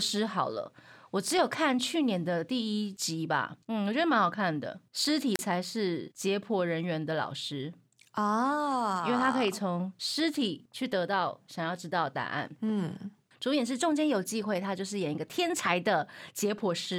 师好了。我只有看去年的第一集吧，嗯，我觉得蛮好看的。尸体才是解剖人员的老师啊，因为他可以从尸体去得到想要知道答案。嗯。主演是中间有机会，他就是演一个天才的解剖师